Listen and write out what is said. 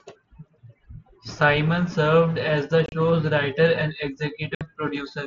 Simon served as the show's writer and executive producer.